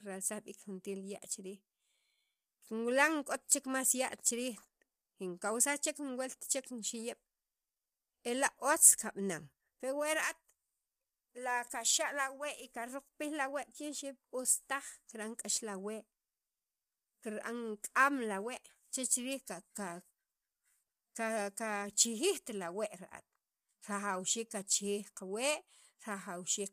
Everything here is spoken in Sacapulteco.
karalsaj b'iik juntir chi riij kinwilan k'ot chek más ya' chi riij junwlt chel jun xiyeeb' ela' otz kab'anan per wa ra'at' la kaxa' la wee' y karoqpij la wee' os taj kira'an k'ax la wee' kira'n k'aam la wee' che chi riij ka ka ka kachijijt la' wee' ra'at rajawxiik kachijij qawee' rajwxiik